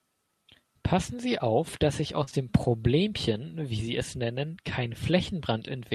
Passen Sie auf, dass sich aus dem Problemchen, wie Sie es nennen, kein Flächenbrand